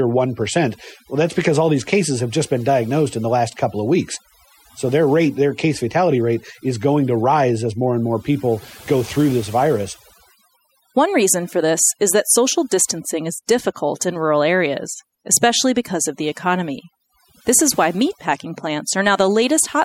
1%. Well, that's because all these cases have just been diagnosed in the last couple of weeks. So their rate, their case fatality rate is going to rise as more and more people go through this virus. One reason for this is that social distancing is difficult in rural areas, especially because of the economy. This is why meatpacking plants are now the latest